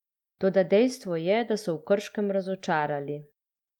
Toda dejstvo je, da so v Krškem razočarali.